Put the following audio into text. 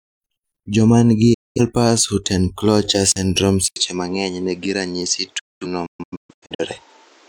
Jomangi Alpers-Huttenlocher syndrome seche mang'eny nigi ranyisi tuo no mamedore